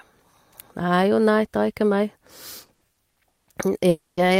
Nei og nei, ta ikke meg, jeg